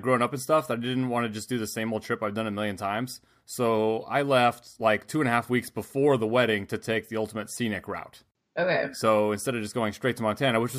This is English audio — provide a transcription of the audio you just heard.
growing up and stuff, that I didn't want to just do the same old trip I've done a million times. So I left like two and a half weeks before the wedding to take the ultimate scenic route. Okay. So instead of just going straight to Montana, which was